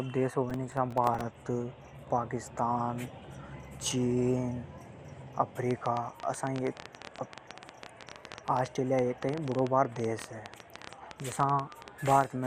जसा भारत में